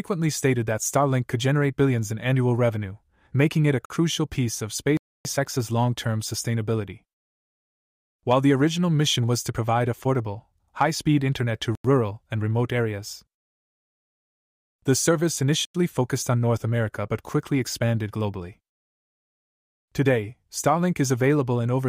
frequently stated that Starlink could generate billions in annual revenue, making it a crucial piece of SpaceX's long term sustainability. While the original mission was to provide affordable, high speed internet to rural and remote areas, the service initially focused on North America but quickly expanded globally. Today, Starlink is available in over